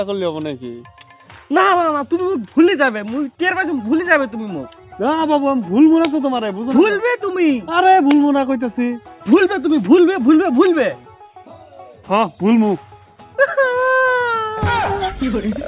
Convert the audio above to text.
করলে হবে নাকি না না না তুমি মুখ ভুলে যাবে মুই টের পাইছো ভুলে যাবে তুমি মুখ না বাবু আমি ভুল মনে তো তোমার বুঝো ভুলবে তুমি আরে ভুল মনে কইতাছি ভুলবে তুমি ভুলবে ভুলবে ভুলবে হ্যাঁ ভুল মুখ